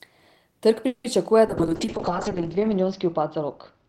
Trg pričakuje, da bodo ti pokazali dvemilijonski upad zalog.